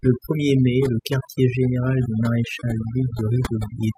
Le premier mai, le quartier-général du maréchal duc de Rivoli